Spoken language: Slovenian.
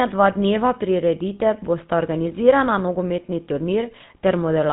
dva dneva priredite bosta organizirana nogometni turnir ter